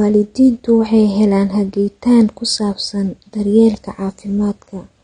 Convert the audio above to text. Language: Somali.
Waalidiintu waxay helaan hagitaan ku saabsan daryeelka caafimaadka.